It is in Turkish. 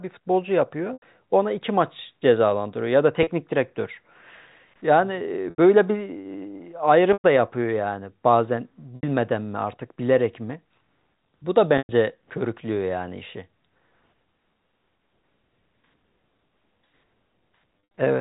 bir futbolcu yapıyor. Ona iki maç cezalandırıyor ya da teknik direktör. Yani e, böyle bir e, ayrım da yapıyor yani bazen bilmeden mi artık bilerek mi? Bu da bence körüklüyor yani işi. Evet,